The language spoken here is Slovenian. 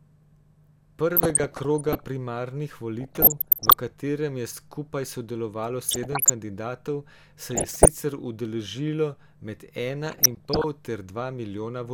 Prvega kroga primarnih volitev, v katerem je skupaj sodelovalo sedem kandidatov, se je sicer udeležilo med ena in pol ter dva milijona